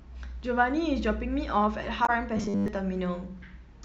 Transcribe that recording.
Jovani is dropping me off at HarbourFront Passenger Terminal